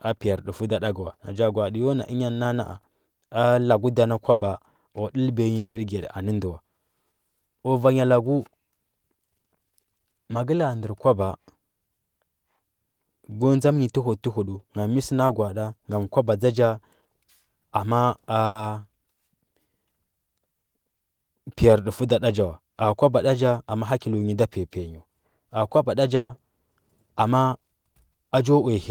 a piyar dufɚu da ɗagu wla na ga gwaaɗi yo na nyan nan na, a a lugu da na kwaba o ɗɚl biya nyi ltirgyaɗi anɚ ndɚ wa o va nya lagu ma ngɚ la. a ndɚr kwaba go dȝa nyi tuhuɗu tuhuɗu gam mɚ sɚ na gwa, a ɗi gam kwaba dȝa ja amma piyar dufɚu ɗa ɗa ja wa a kwaba ɗa ja amma hakilu nyi da piya piya nyi wa a kwaba ɗa ja amna a jo uya